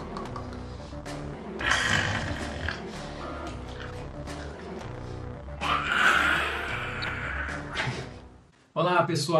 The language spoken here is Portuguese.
Olá pessoal,